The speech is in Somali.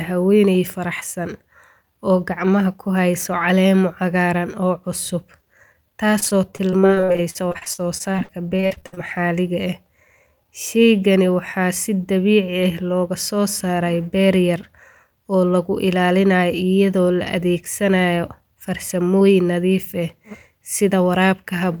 hawenay faraxsaan oo gacamaha ku hayso caleemo o cagaran oo cusub taaso tilmamayso wax so sarka beerta ma xaliga eeh. Shayqani maxa si dabici eeh logasosaray beer yaar oo lagu ilalinayo ayadho la adegsanayo farsamoyiin nadhiif eeh sidha warabka habo,